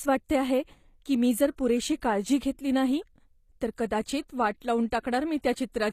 वाटते आहे की मी जर पुरेशी काळजी घेतली नाही तर कदाचित वाट लावून टाकणार मी त्या चित्राची.